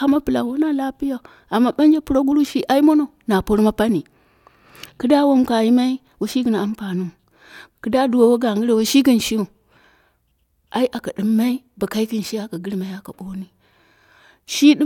kamo pla wona lapiyau. Amma ɓanje puroguru shi aimono na pama pam, kida wom ka yimai woshi gin ampaniu. Ki da duwowu gangire woshi gin shiu ai aka dimmai bo kai gin shi aka girmai aka boni. Shi dim